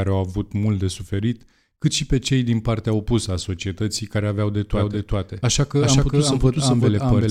care au avut mult de suferit, cât și pe cei din partea opusă a societății care aveau de toate, așa că am putut să văd ambele părți